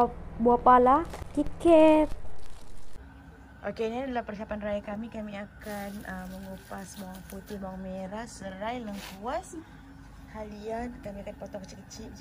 buah pala, KitKat, Okey, ini adalah persiapan raya kami. Kami akan uh, mengupas bawang putih, bawang merah, serai, lengkuas, halia. Kami akan potong kecil-kecil